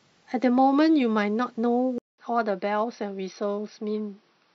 at the moment you might not know what all the bells and whistles mean